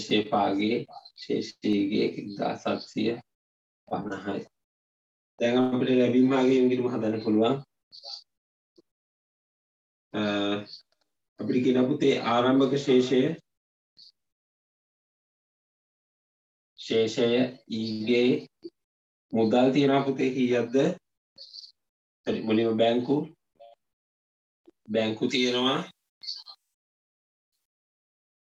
පාගේ ශේෂයගේ දසත්සිය පණහයි දැන් අපට ලැබීමගේ ඉගිරිම හදන පුළුවන් අපිට කියනපුතේ ආරම්භක ශේෂය ශේෂය ඊගේ මුදල් තියෙනපුතේ කීයක්ද හරි මුලින්ම බැංකු බැංකු තියෙනවා